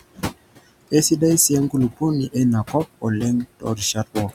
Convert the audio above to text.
Keisidai sii enkulupuoni eina kop oleng toorishat pookin.